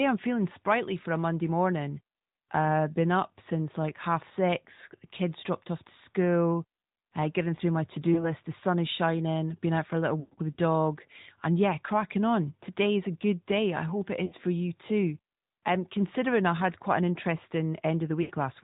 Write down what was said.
I'm feeling sprightly for a Monday morning. Uh, been up since like half six. The kids dropped off to school. Uh, getting through my to-do list. The sun is shining. Been out for a little walk with the dog, and yeah, cracking on. Today is a good day. I hope it is for you too. Um, considering I had quite an interesting end of the week last